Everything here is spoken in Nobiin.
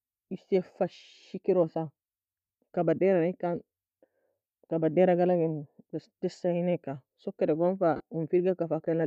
esie ga fushikirosa kabadera ikan kabadera galang desai ya eneka sokeda gon fa ouin firgika ken